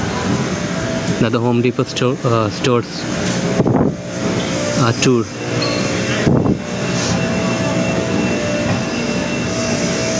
another home depot store uh, stores a tour